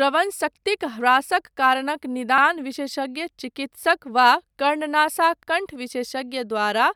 श्रवण शक्तिक ह्रासक कारणक निदान विशेषज्ञ चिकित्सक वा कर्णनासाकण्ठ विशेषज्ञ द्वारा